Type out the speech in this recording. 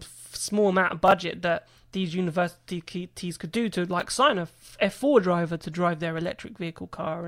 f- small amount of budget that these universities could do to like sign a F4 driver to drive their electric vehicle car